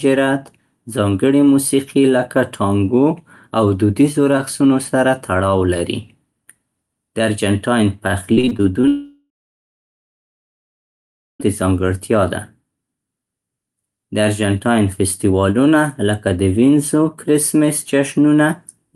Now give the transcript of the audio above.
مهاجرت، ځانګړې موسیقي لکه ټانګو، او دودیزو رقصونو سره تړاو لري. د ارجنټاین پخلي دودونه د ځانګړتیا ده. د ارجنټاین فستیوالونه لکه د وینزو کرسمس جشنونه